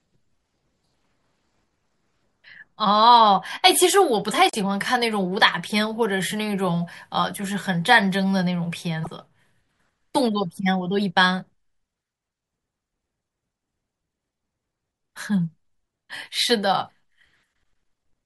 哦，哎，其实我不太喜欢看那种武打片，或者是那种呃，就是很战争的那种片子，动作片我都一般。是的，